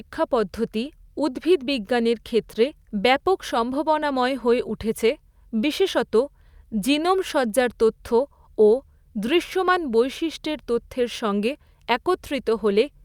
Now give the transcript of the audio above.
শিক্ষাপদ্ধতি, উদ্ভিদ বিজ্ঞানের ক্ষেত্রে, ব্যাপক সম্ভাবনাময় হয়ে উঠেছে, বিশেষত, জিনোম সজ্জার তথ্য ও দৃশ্যমান বৈশিষ্ট্যের তথ্যের সঙ্গে একত্রিত হলে,